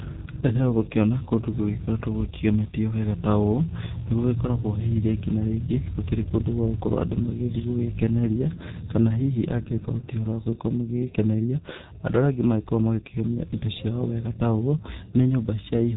Rĩrĩa ũgũkĩona kũndũ gũgĩkoretwo gũkĩgemetio wega ta ũũ nĩ gũgĩkoragwo hihi rĩngĩ na rĩngĩ gũkĩrĩ kũndũ gwa gũkorwo andũ magĩgĩthiĩ gwĩkeneria. Kana hihi angĩgĩkorwo ti ũhoro wa gũkorwo magĩgĩkeneria, andũ arĩa angĩ magĩkoragwo magĩkĩgemia indo ciao wega ta ũũ nĩ nyũmba cia